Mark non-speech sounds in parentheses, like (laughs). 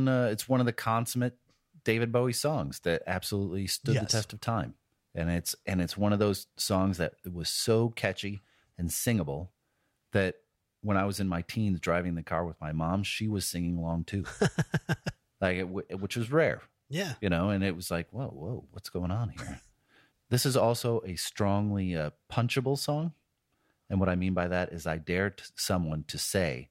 Uh, it's one of the consummate David Bowie songs that absolutely stood yes. the test of time, and it's and it's one of those songs that was so catchy and singable that when I was in my teens driving the car with my mom, she was singing along too, (laughs) like it, which was rare. Yeah, you know, and it was like, whoa, whoa, what's going on here? This is also a strongly uh, punchable song. And what I mean by that is I dare someone to say